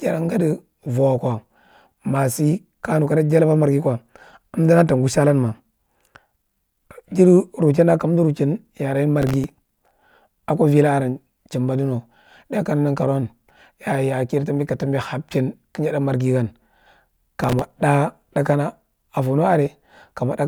jada fadi vouwa ko, masi kajanu kanajalabar marghi umdulakan tagushe alom ma, jin nching rakanda urchin yare marghi ako lthvi laka ardu tumber duma ta kaneghi nankaroun ya a kide tambi ka tambi hapechin kiy unmarghi gan ka mo kah ka afouno are kaja mo tith